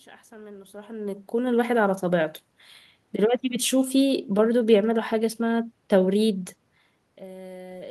احسن منه صراحة ان يكون الواحد على طبيعته دلوقتي بتشوفي برضو بيعملوا حاجة اسمها توريد آه